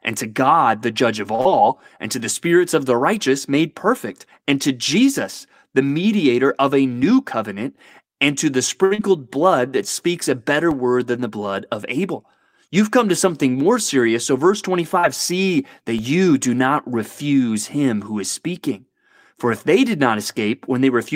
and to God, the judge of all, and to the spirits of the righteous made perfect, and to Jesus the mediator of a new covenant, and to the sprinkled blood that speaks a better word than the blood of Abel. You've come to something more serious, so verse 25 see that you do not refuse him who is speaking. For if they did not escape when they refused